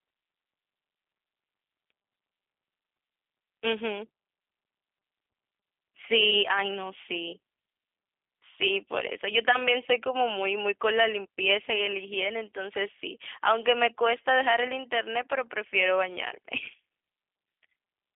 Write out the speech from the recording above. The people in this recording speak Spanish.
Ujú. Sí, ay, no, sí. Sí, por eso. Yo también soy como muy, muy con la limpieza y el higiene, entonces sí. Aunque me cuesta dejar el internet, pero prefiero bañarme.